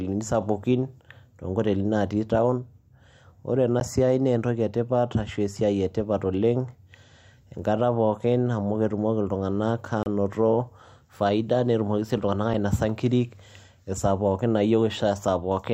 sapukin toonkotelini naati town. Wore enasiai naa entoki etipat ashu esiai etipat oleng enkata pookin amu ketumoki iltunganak anoto faida netumoki sii iltunganak ainosa inkiri esaa pookin nayeu ashua esaa pookin